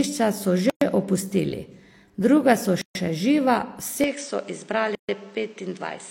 so že opustili, druga so še živa, vseh so izbrali petindvajset.